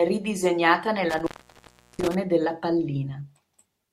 ridisegnata nella della pallina.